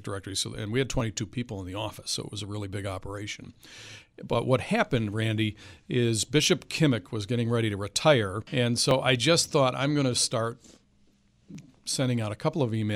Directory. So, and we had 22 people in the office, so it was a really big operation. But what happened, Randy, is Bishop Kmiec was getting ready to retire, and so I just thought I'm going to start sending out a couple of emails